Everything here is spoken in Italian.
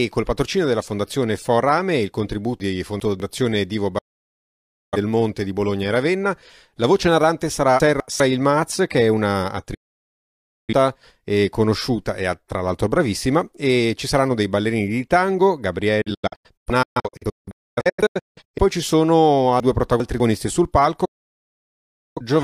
col patrocinio della Fondazione Forame e il contributo di Fondazione Divo del Monte di Bologna e Ravenna. La voce narrante sarà Serra Ilmaz, che è un'attrice nota e conosciuta e tra l'altro bravissima, e ci saranno dei ballerini di tango, Gabriella Panaro e Tobias Bert e poi ci sono altri due protagonisti sul palco,